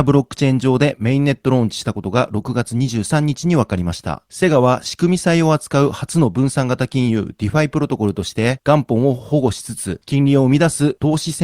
ブロックチェーン上でメインネットローンチしたことが6月23日に分かりました。セガは仕組み債を扱う初の分散型金融、ディファイプロトコルとして、元本を保護しつつ、金利を生み出す投資